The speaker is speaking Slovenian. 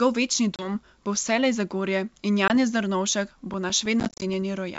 večni dom bo vselej Zagorje in Janez Drnovšek bo naš vedno cenjeni